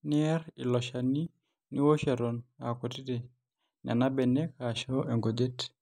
neer ilo shani niosh eton aakutitik nena benek aashu kujit